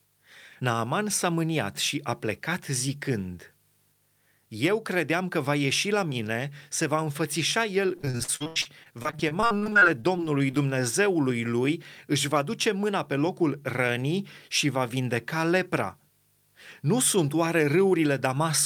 Naaman s-a mâniat și a plecat zicând, eu credeam că va ieși la mine, se va înfățișa el însuși, va chema numele Domnului Dumnezeului lui, își va duce mâna pe locul rănii și va vindeca lepra. Nu sunt oare râurile Damascului,